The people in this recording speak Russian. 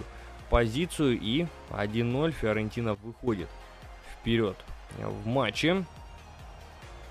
позицию. И 1-0 Фиорентина выходит вперед э, в матче.